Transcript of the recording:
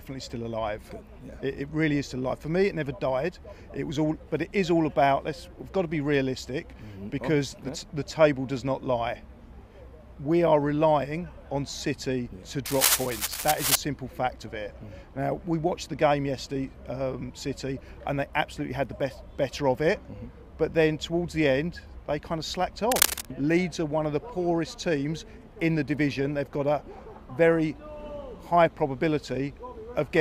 definitely still alive. Yeah. It, it, really is still alive. For me, it never died. It was all, but it is all about. Let's we've got to be realistic, mm-hmm. Oh, because oh, okay. the, the, table does not lie. We are relying on City yeah. to drop points. That is a simple fact of it. Mm-hmm. Now we watched the game yesterday, um, City, and they absolutely had the best, better of it. Mm-hmm. But then towards the end, they kind of slacked off. Leeds are one of the poorest teams in the division. They've got a very high probability of